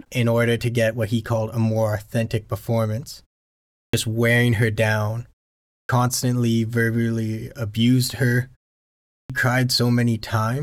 In order to get what he called a more authentic performance. just wearing her down, he constantly verbally abused her. cried so many times